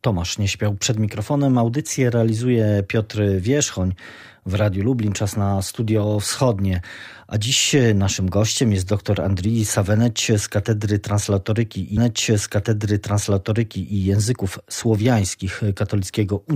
Tomasz nie śpiał przed mikrofonem. Audycję realizuje Piotr Wierzchoń w Radiu Lublin, czas na Studio Wschodnie. A dziś naszym gościem jest dr Andrii Saweneć z Katedry Translatoryki i Języków Słowiańskich Katolickiego